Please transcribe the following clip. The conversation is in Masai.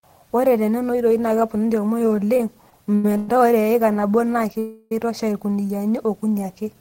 Ore te Nena oitoi naa keponari ormuya oleng o metaa ore eika nabo naa keitosha irkuniyiani okuni ake.